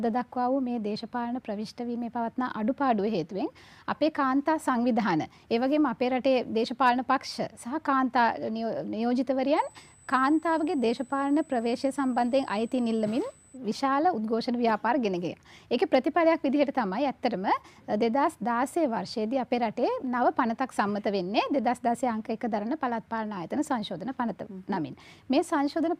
අද දක්වා වූ මේ දේශපාලන ප්‍රවිෂ්ටවීමේ පවත්නා අඩුපාඩුව හේතුවෙන් අපේ කාන්තා සංවිධාන ඒවගේම අපේ රටේ දේශපාලන පක්ෂ සහ කාන්තා නියෝජිතවරියන් කාන්තාවගේ දේශපාලන ප්‍රවේශය සම්බන්ධයෙන් අයිති නිල්ලමින් විශාල උද්ඝෝෂණ ව්‍යාපාර ගෙනගිය. ඒක ප්‍රතිඵලයක් විදිහට තමයි ඇත්තටම දෙදස් දාසේ වර්ෂයේදී අපේ රටේ නව පනතක් සම්මත වෙන්නේ දෙදස් දාසේ අංක එක දරන පළත්පාලන ආයතන සංශෝධන පනත නමින්. මේ සංශෝධන